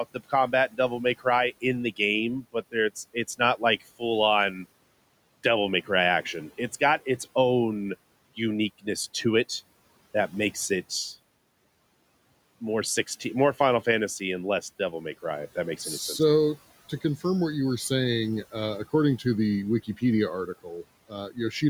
the combat in Devil May Cry in the game, but there it's it's not like full on Devil May Cry action. It's got its own uniqueness to it that makes it more sixteen, more Final Fantasy and less Devil May Cry. If that makes any sense. So to confirm what you were saying, uh, according to the Wikipedia article, uh, Yoshida